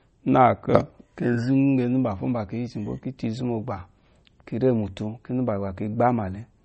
kí tà izú mu ɔgbà. Ki rê mùtu, úmbà gbà ki gbámà le,